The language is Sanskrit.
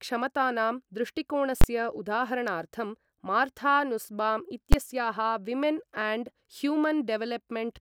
क्षमतानां दृष्टिकोणस्य उदाहरणार्थं, मार्था नुस्बाम् इत्यस्याः विमेन् अण्ड् ह्यूमन् डेवेलप्मेण्ट्